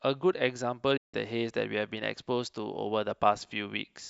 a good example is the haze that we have been exposed to over the past few weeks